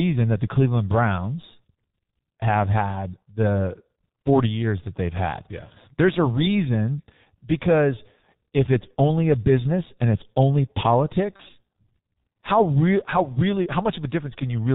reason that the Cleveland Browns have had the 40 years that they've had. Yeah. There's a reason because if it's only a business and it's only politics, how real how really how much of a difference can you really